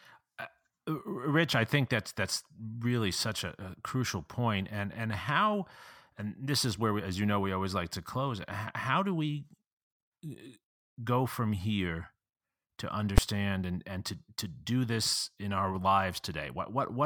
Uh, Rich, I think that's that's really such a, a, crucial point, and and how, and this is where, we, as you know, we always like to close. How do we uh, go from here to understand and and to to do this in our lives today? What what what